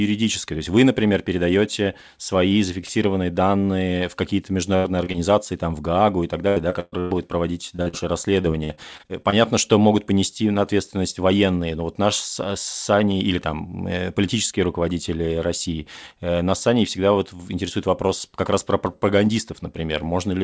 юридической? То есть вы, например, передаете свои зафиксированные данные в какие-то международные организации, там, в Гаагу и так далее, да, которые будут проводить дальше расследование. Э, понятно, что могут понести на ответственность военные, но вот наш с Саней или там там э, политические руководители России. Э, нас с всегда вот интересует вопрос как раз про пропагандистов, например. Можно ли